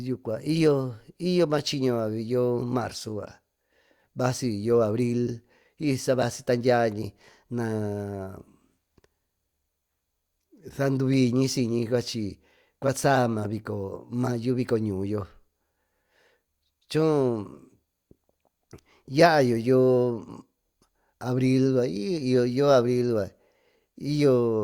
cubi y yo ma chiño yucua y yo marzo vasi yoo abril ijo basi tandya baanduuiñy siyñi cuachi cua saa mayo bico ñuuyo choon yaayo abril y yo abril